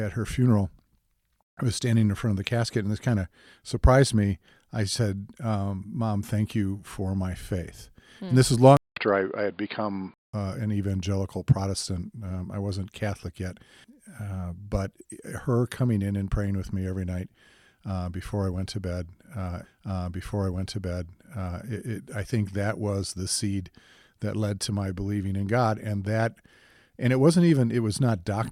at her funeral, I was standing in front of the casket, and this kind of surprised me. I said, um, Mom, thank you for my faith. Hmm. And this hmm. was long after I, I had become uh, an evangelical Protestant. Um, I wasn't Catholic yet. Uh, but her coming in and praying with me every night uh, before I went to bed. Uh, it, it, I think that was the seed that led to my believing in God, and that, and it wasn't even it was not